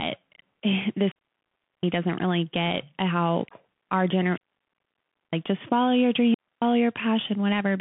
doesn't really get how our gener- just follow your your passion, whatever,